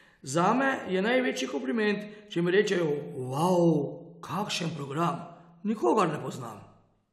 Zame je največji kompliment, če mi rečejo, uau, kakšen program, nikogar ne poznam.